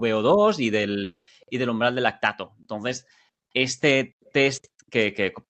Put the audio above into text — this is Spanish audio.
VO2 y del, y del umbral de lactato. Entonces, este test que, que,